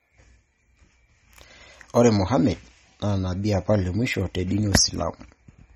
Ore Muhammed naa nabii apa le muisho tedini oosilamu